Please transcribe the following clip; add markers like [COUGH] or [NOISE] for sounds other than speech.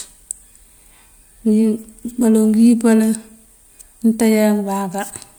[UNINTELLIGIBLE] baloŋ ngёntaajá ngёbaakёr